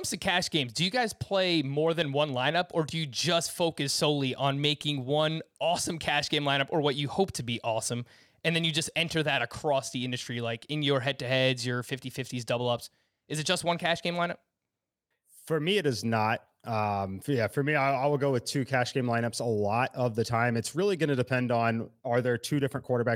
to cash games, do you guys play more than one lineup or do you just focus solely on making one awesome cash game lineup or what you hope to be awesome? And then you just enter that across the industry, like in your head to heads, your 50 50s, double ups. Is it just one cash game lineup? For me, it is not. Um, for, yeah, for me, I, I, will go with two cash game lineups a lot of the time. It's really going to depend on are there two different quarterback